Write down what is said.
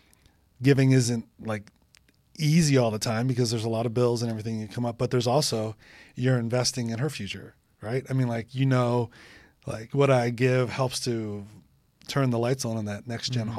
giving isn't like easy all the time because there's a lot of bills and everything that come up, but there's also you're investing in her future, right? I mean, like, you know, like what I give helps to turn the lights on in that next general mm-hmm.